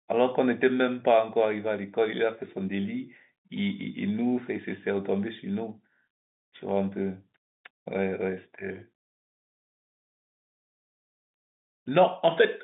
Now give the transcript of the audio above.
Alors qu'on n'était même pas encore arrivé à l'école, il a fait son délit, il, il, il nous, c'est c'est- c'est retombé sur nous. Tu vois un peu. Ouais, ouais, c'était... Non, en fait,